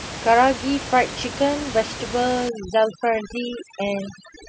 Karaage Fried Chicken Vegetable Jalfrezi and